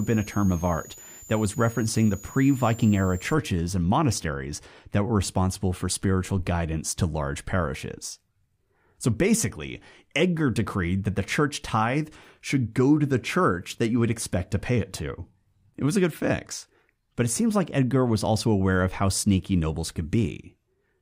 have been a term of art that was referencing the pre Viking era churches and monasteries that were responsible for spiritual guidance to large parishes. So basically, Edgar decreed that the church tithe should go to the church that you would expect to pay it to. It was a good fix, but it seems like Edgar was also aware of how sneaky nobles could be.